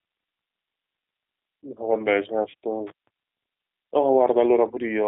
No, vabbè, certo. Oh, guarda, allora pure io